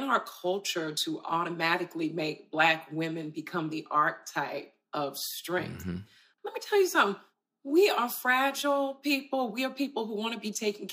our culture to automatically make Black women become the archetype of strength. Mm-hmm. Let me tell you something. We are fragile people. We are people who want to be taken